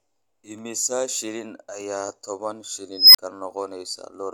Immisa shilin ayaa toban shilin ka noqonayaa